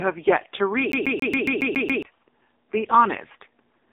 have yet to read? Be honest.